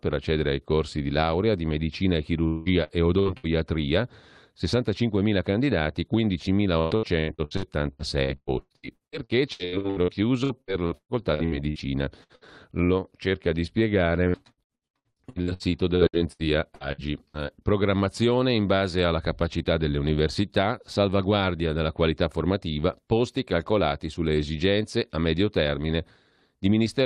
per accedere ai corsi di laurea di medicina e chirurgia e odontoiatria, 65.000 candidati, 15.876 posti. Perché c'è il numero chiuso per la facoltà di medicina? Lo cerca di spiegare il sito dell'agenzia AGI. Eh, programmazione in base alla capacità delle università, salvaguardia della qualità formativa, posti calcolati sulle esigenze a medio termine di Ministero